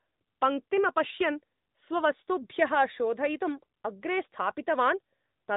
पङ्क्तिम् अपश्यन् स्ववस्तुभ्यः शोधयितुं अग्रे स्थापितवान्,